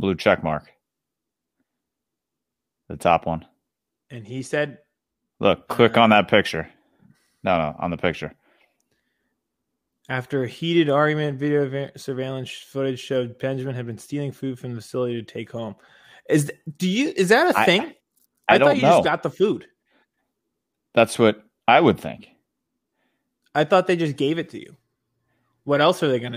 blue check mark. The top one. And he said, Look, click uh, on that picture. No, no, on the picture. After a heated argument, video surveillance footage showed Benjamin had been stealing food from the facility to take home. Is do you is that a thing? I, I, I, thought you know. just got the food. That's what I would think. I thought they just gave it to you. What else are they going to